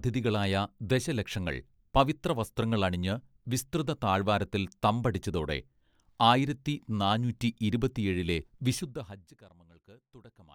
അതിഥികളായ ദശലക്ഷങ്ങൾ പവിത്ര വസ്ത്രങ്ങൾ അണിഞ്ഞ് വിസ്തൃത താഴ്‌വാരത്തിൽ തമ്പടിച്ചതോടെ ആയിരത്തിനാനൂറ്റി ഇരുപത്തിയേഴിലെ വിശുദ്ധ ഹജ്ജ് കർമ്മങ്ങൾക്ക് തുടക്കമായി